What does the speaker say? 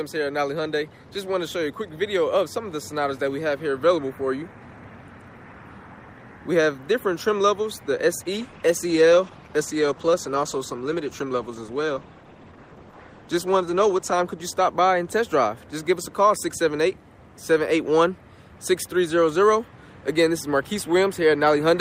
here at Nalley Hyundai. Just wanted to show you a quick video of some of the Sonatas that we have here available for you. We have different trim levels, the SE, SEL, SEL Plus, and also some limited trim levels as well. Just wanted to know what time could you stop by and test drive. Just give us a call, 678-781-6300. Again, this is Marquise Williams here at Nalley Hyundai.